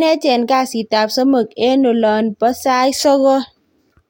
en kasit ab somok en olon bo sait sokol